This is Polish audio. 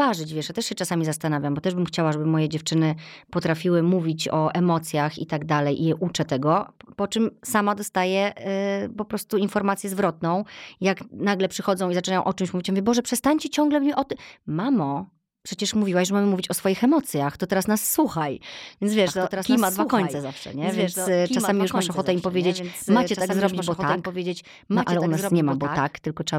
wyważyć? Wiesz, ja też się czasami zastanawiam, bo też bym chciała, żeby moje dziewczyny potrafiły mówić o emocjach i tak dalej i je uczę tego, po czym sama dostaję y, po prostu informację zwrotną, jak nagle przychodzą i zaczynają o czymś mówić, ja mówię, Boże, przestańcie ciągle mi o tym. Mamo, przecież mówiłaś, że mamy mówić o swoich emocjach, to teraz nas słuchaj. Więc wiesz, to no, kij ma dwa końce zawsze, nie? Więc e, czasami już masz ochotę im powiedzieć, macie tak zrobić, bo tak, no ale u nas nie ma, bo tak, tylko trzeba